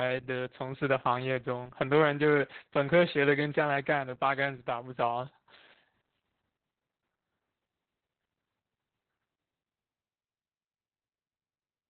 的从事的行业中，很多人就是本科学的跟将来干的八竿子打不着。